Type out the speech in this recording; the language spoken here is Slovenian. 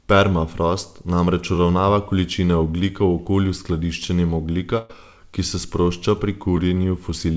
Permafrost namreč uravnava količine ogljika v okolju s skladiščenjem ogljika, ki se sprošča pri kurjenju fosilnih